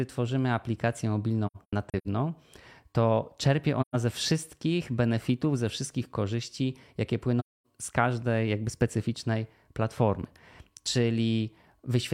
tworzymy aplikację mobilną natywną, to czerpie ona ze wszystkich benefitów, ze wszystkich korzyści, jakie płyną z każdej jakby specyficznej platformy. Czyli